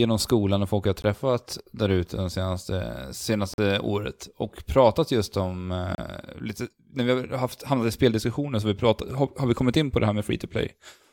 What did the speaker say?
genom skolan och folk jag träffat där ute det senaste, senaste året. Och pratat just om, eh, lite, när vi har haft, hamnat i speldiskussioner så vi pratat, har, har, vi kommit in på det här med free to play.